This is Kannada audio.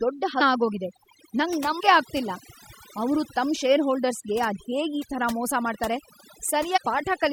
ದೊಡ್ಡ್ ಆಗೋಗಿದೆ. ನಂಗ್‌ ನಂಬಕ್ಕೇ ಆಗ್ತಿಲ್ಲ.. ಅವ್ರು ತಮ್ ಷೇರ್‌ಹೋಲ್ಡರ್ಸ್‌ಗೆ ಅದ್ಹೇಗ್‌ ಈ ಥರ ಮೋಸ ಮಾಡ್ತಾರೆ? ಸರ್ಯಾಗ್ ಪಾಠ